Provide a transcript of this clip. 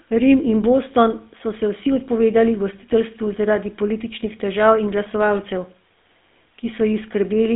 Rim in Boston so se vsi odpovedali gostiteljstvu zaradi političnih težav in glasovalcev, ki so jih skrbeli